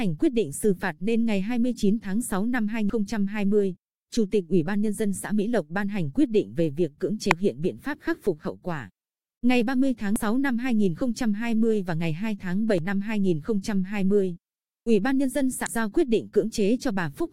hành quyết định xử phạt nên ngày 29 tháng 6 năm 2020, Chủ tịch Ủy ban Nhân dân xã Mỹ Lộc ban hành quyết định về việc cưỡng chế thực hiện biện pháp khắc phục hậu quả. Ngày 30 tháng 6 năm 2020 và ngày 2 tháng 7 năm 2020, Ủy ban Nhân dân xã giao quyết định cưỡng chế cho bà Phúc